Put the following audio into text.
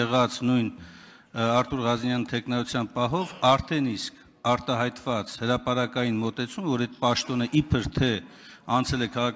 եղած նույն Արտուր Ղազինյան տեխնայության պահով արդեն իսկ արտահայտված հրաապարակային մոտեցում, որ այդ պաշտոնը իբր թե անցել է